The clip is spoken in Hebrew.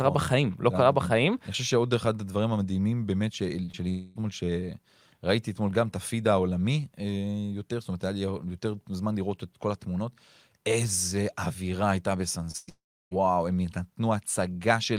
נכון. בחיים, לא קרה בחיים. אני חושב שעוד אחד הדברים המדהימים באמת של, של אתמול, שראיתי אתמול גם את הפיד העולמי אה, יותר, זאת אומרת, היה לי יותר זמן לראות את כל התמונות. איזה אווירה הייתה בסנסירו, וואו, הם נתנו הצגה של